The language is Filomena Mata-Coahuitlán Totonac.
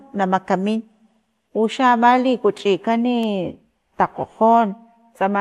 na makamin uxa mali likuchikan e takgojon